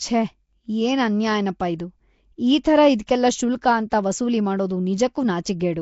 ಛೇ ಏನ್ ಅನ್ಯಾಯನಪ್ಪ ಇದು.. ಈ ಥರ ಇದ್ಕೆಲ್ಲ ಶುಲ್ಕ ಅಂತ ವಸೂಲಿ ಮಾಡೋದು ನಿಜಕ್ಕೂ ನಾಚಿಕ್ಗೇಡು.